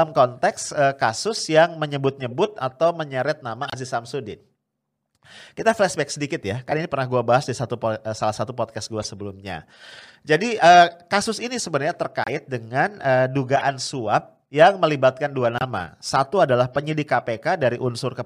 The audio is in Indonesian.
konteks eh, kasus yang menyebut-nyebut atau menyeret nama Aziz Samsudin. Kita flashback sedikit ya, karena ini pernah gue bahas di satu eh, salah satu podcast gue sebelumnya. Jadi uh, kasus ini sebenarnya terkait dengan uh, dugaan suap yang melibatkan dua nama. Satu adalah penyidik KPK dari unsur